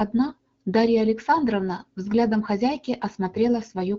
одна, Дарья Александровна взглядом хозяйки осмотрела свою